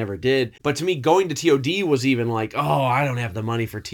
never did, but to me, going to TOD was even like, oh, I don't have the money for